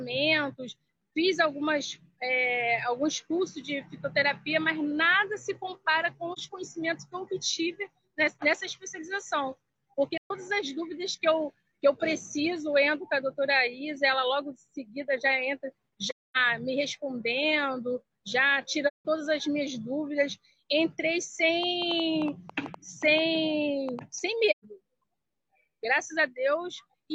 ensinamentos. Fiz algumas, é, alguns cursos de fitoterapia, mas nada se compara com os conhecimentos que eu obtive nessa especialização. Porque todas as dúvidas que eu que eu preciso, entro com a doutora Isa, ela logo em seguida já entra, já me respondendo, já tirando todas as minhas dúvidas. Entrei sem, sem, sem medo, graças a Deus,